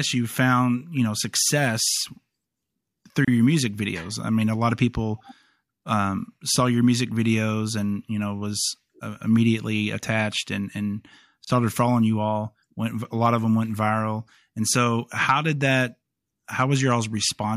you found you know success through your music videos. I mean, a lot of people um, saw your music videos and you know was uh, immediately attached and and started following you all. Went a lot of them went viral. And so, how did that? How was your all's response